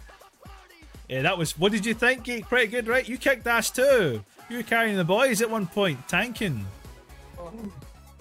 Yeah, that was. What did you think, Geek? Pretty good, right? You kicked ass too. You were carrying the boys at one point, tanking. Oh.